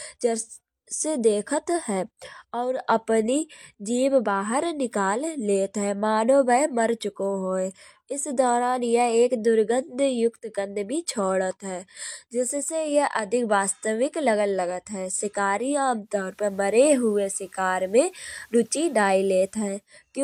नज़र से देखत है। और अपनी जीभ बाहर निकाल लेत है मानो वह मर चुकौ होये। एस दौरान ये एक दुर्गंध युक्त गंध भी छोड़त है। जिससे ये अधिक वास्तविक लगन लागत है। सिकारी आम तौर पे मरे हुये सिकार में रुचि नाही लेत है।